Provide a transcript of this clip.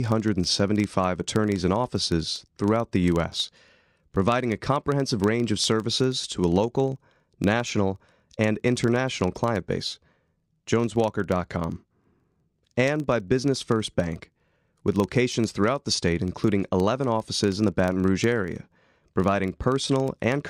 375 attorneys and offices throughout the U.S., providing a comprehensive range of services to a local, national, and international client base. JonesWalker.com. And by Business First Bank, with locations throughout the state, including 11 offices in the Baton Rouge area, providing personal and